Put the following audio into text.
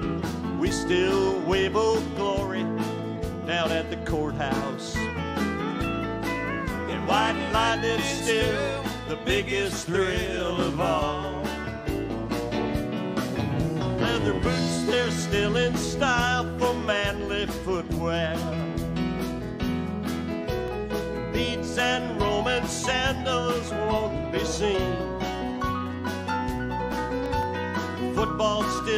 We still old oh, glory down at the courthouse. And white lightning's still the biggest thrill of all. Leather boots, they're still in style for manly footwear beads and Roman sandals won't be seen. Football's still